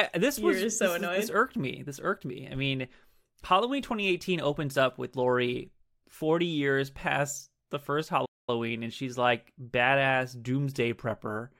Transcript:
this you was so this, annoyed. This irked me. This irked me. I mean, Halloween 2018 opens up with Laurie 40 years past the first Halloween, and she's like badass doomsday prepper.